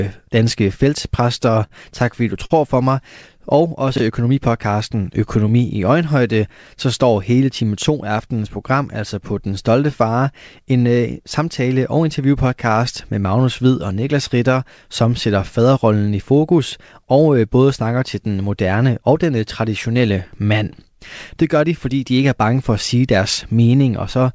danske feltpræster, tak fordi du tror for mig, og også økonomipodcasten Økonomi i øjenhøjde, så står hele time 2 af aftenens program, altså på Den Stolte Fare, en øh, samtale- og interviewpodcast med Magnus Hvid og Niklas Ritter, som sætter faderrollen i fokus og øh, både snakker til den moderne og den øh, traditionelle mand. Det gør de, fordi de ikke er bange for at sige deres mening, og så